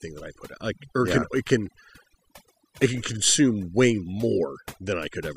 that I put out. Like or yeah. can it can it can consume way more than I could ever